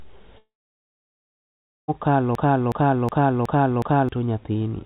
mokalo rito nyathini.